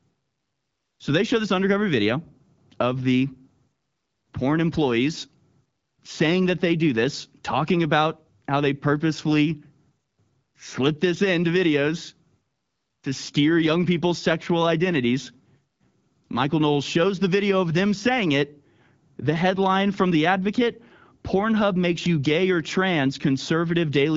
So they show this undercover video of the porn employees saying that they do this, talking about how they purposefully slip this into videos to steer young people's sexual identities. Michael Knowles shows the video of them saying it. The headline from The Advocate Pornhub makes you gay or trans, conservative Daily